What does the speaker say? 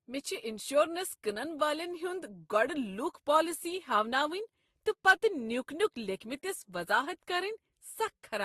مےٚ چھ انشورنس کٕنن والٮ۪ن ہٕنٛد گۄڈٕ لوٗکھ پالیسی ہیٛاوناوٕنۍ تہٕ پتہٕ نیُک نیُک لیكھمتِس وضاحت کرٕنۍ سکھ کھران۔